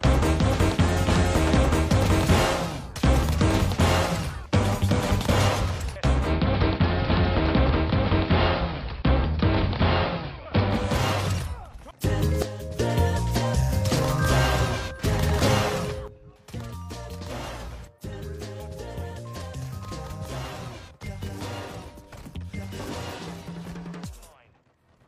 go.